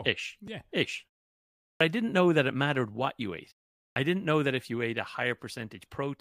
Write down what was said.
Ish. Yeah. Ish. But I didn't know that it mattered what you ate. I didn't know that if you ate a higher percentage protein